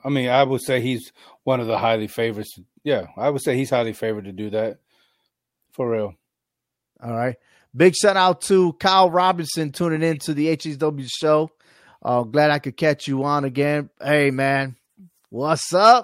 I mean, I would say he's one of the highly favorites. Yeah, I would say he's highly favored to do that for real. All right. Big shout out to Kyle Robinson tuning in to the HHW show. Uh, glad I could catch you on again. Hey man, what's up?